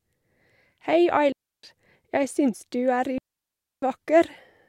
Hei Aylar, jeg synes du er vakker!